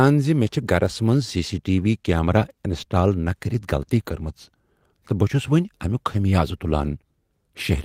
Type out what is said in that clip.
ز مےٚ چھےٚ گرس منٛز C C T V camera install نہٕ کٔرتھ غلطی کٔرمٕژ تہٕ بہٕ چھس وۄنۍ امیک خمیازٕہ تُلان ،شہری